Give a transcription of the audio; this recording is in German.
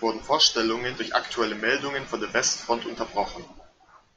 wurden Vorstellungen durch aktuelle Meldungen von der Westfront unterbrochen.